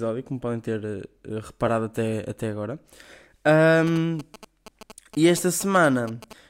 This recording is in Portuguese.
como podem ter uh, reparado até, até agora. Um, e esta semana?